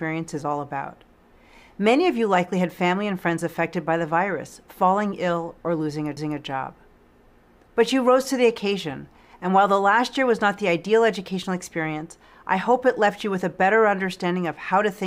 experience is all about. Many of you likely had family and friends affected by the virus, falling ill, or losing a job. But you rose to the occasion, and while the last year was not the ideal educational experience, I hope it left you with a better understanding of how to think